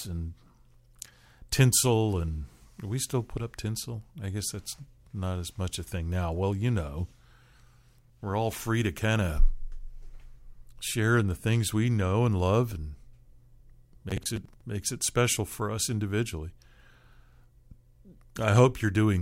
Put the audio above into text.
and tinsel and we still put up tinsel i guess that's not as much a thing now well you know we're all free to kind of share in the things we know and love and makes it makes it special for us individually i hope you're doing